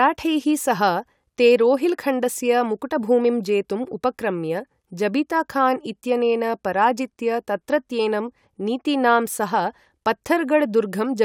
मराठैः सह ते रोहिलखण्डस्य मुकुटभूमिं जेतुम् उपक्रम्य जबिता खान् इत्यनेन पराजित्य तत्रत्येनं नितिनां सह पत्थरघढ्दुर्घं